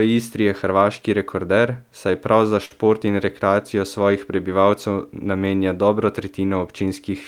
Istri je hrvaški rekorder, saj prav za šport in rekreacijo svojih prebivalcev namenja dobro tretjino občinskih